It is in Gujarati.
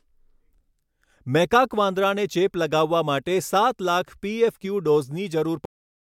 મેકાક વાંદરાને ચેપ લગાવવા માટે સાત લાખ પીએફક્યુ ડોઝની જરૂરી